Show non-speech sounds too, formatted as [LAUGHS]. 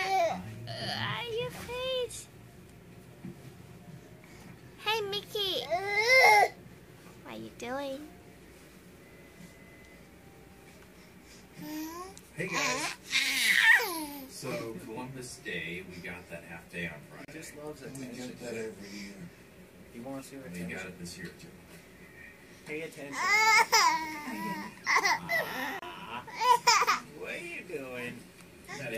Are you face. Hey, Mickey. [LAUGHS] what are you doing? Hey, guys. So Columbus Day, we got that half day on Friday. He just loves it. We get that every year wants your attention. you got it this year, too. Pay attention. [LAUGHS] what are you doing? Is that